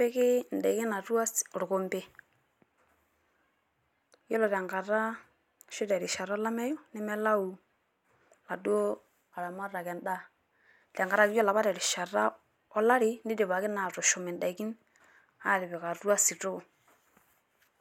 indaikin atua orkempe yiolo tenkata arashu terishata olameyu nemelau laduo laramatak endaa, tenkaraki ore apa terishata olari neidipaki naa atushum indaiki aatipik atua store.